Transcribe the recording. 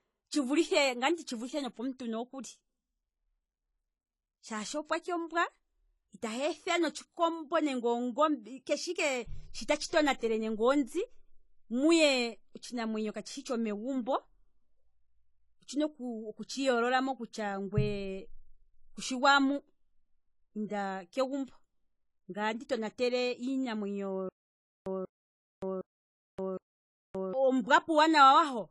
tshi vulithe. ngaye otste tshi vulithe nopomuntu nokuli, shaashi ombwa itahi etha nande kutya otshikombo kutya ongombe kutya onzi, keshe ike shoka tahi tona tele itahi etha muye otshinamwenyo shoka katshi tshi tshomegumbo, otshina okutshi yoololamo kutya ngweye kushi gwaamu inda kegumbo ngaye ote tona tele iinamwe ombwa puuwanawa waho